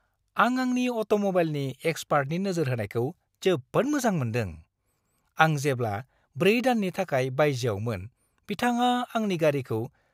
आं आंनि अट'म'बाइलनि एक्सपार्टनि नोजोर होनायखौ जोबोद मोजां मोनदों, आं जेब्ला 4 दाननि थाखाय बायजोयावमोन बिथाङा आंनि गारिखौ